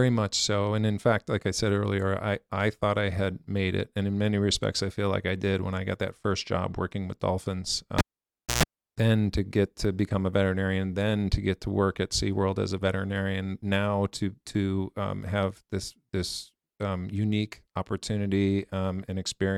much so. And in fact, like I said earlier, I, I thought I had made it. And in many respects, I feel like I did when I got that first job working with dolphins. then to get to become a veterinarian, then to get to work at SeaWorld as a veterinarian, now to to um, have this this um, unique opportunity um, and experience